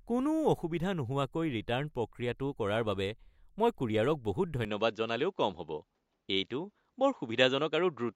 কোনো অসুবিধা নোহোৱাকৈ ৰিটাৰ্ণ প্ৰক্ৰিয়াটো কৰাৰ বাবে মই কোৰিয়াৰক বহুত ধন্যবাদ জনালেওঁ কম হ’ব; এইটো বৰ সুবিধাজনক আৰু দ্ৰুত